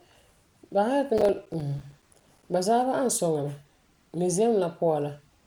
ba san yeti mam, hmmm, ba za'a waabi ani suŋa mɛ. Museum la puan la